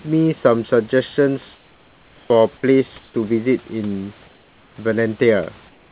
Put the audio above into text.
Me Some suggestions For Places to visit in Valletta